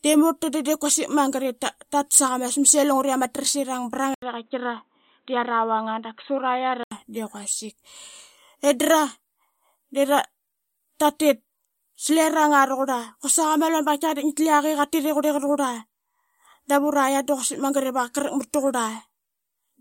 de mur ta de dep quasik mangat ip tatas aqama smas i lungare ama trasirang brangat i quitra de aravanga dap qasa oria yara de quasik. Indra de ratit slengra ruqura quasik ama luan ba qaitiqar dep ngiti yak qatit i qureqa ruqura dap ura i yara da quasik mangat i vaqak karakmat tuqura